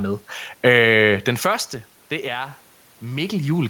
med. Øh, den første, det er Mikkel Jul